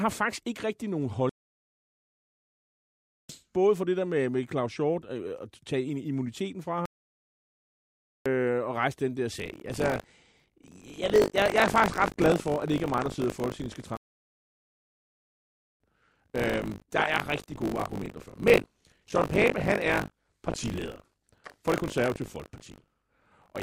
har faktisk ikke rigtig nogen holdning, både for det der med, med Claus Short, øh, øh, at tage immuniteten fra ham, øh, at rejse den der sag. Altså, jeg, ved, jeg, jeg er faktisk ret glad for, at det ikke er mig, der sidder i Folketinget, skal træffe Øh, der er rigtig gode argumenter for. Men Søren Pape, han er partileder for det konservative Folkeparti. Og